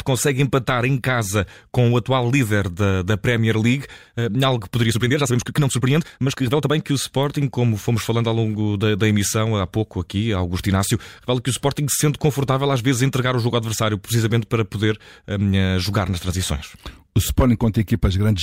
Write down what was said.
consegue empatar em casa com o atual líder da, da Premier League, uh, algo que poderia surpreender, já sabemos que, que, não te surpreende, mas que revela também que o Sporting, como fomos falando ao longo da, da emissão há pouco aqui, Augusto Inácio, revela que o Sporting se sente confortável às vezes a entregar o jogo ao adversário, precisamente para poder uh, jogar nas transições. O Sporting contra equipas grandes